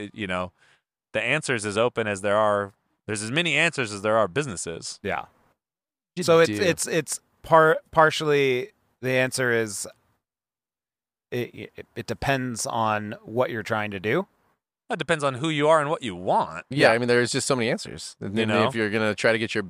you know, the answers as open as there are there's as many answers as there are businesses. Yeah. So it's it's it's par- partially the answer is it, it, it depends on what you're trying to do. It depends on who you are and what you want. Yeah, yeah. I mean, there's just so many answers. You know? If you're going to try to get your